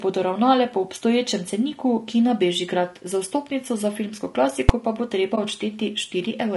bodo ravnale po obstoječem ceniku Kina Bežigrad, za vstopnico za filmsko klasiko pa bo treba odšteti štiri